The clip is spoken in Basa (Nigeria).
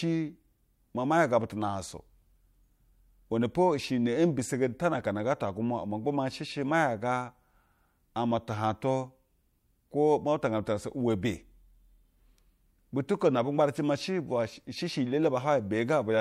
shi maa ma yaga butu na ahansa o. Iwene po ishe iyi ne ɛɛ mbisegeni taana akana ngaa ta gwumwa ma gba maa nsheshe ma yaga amɛ tu hagtu kwo ma untangana butu na ahansa uwe beyi. Butu ko na abu ngarace maa she bwa shɛ, shɛ shɛ iyi elele ba hwaye, beyi ga bi zhe